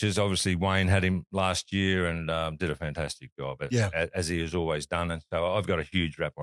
obviously Wayne had him last year and um, did a fantastic job at, yeah. as, as he has always done and so I've got a huge rap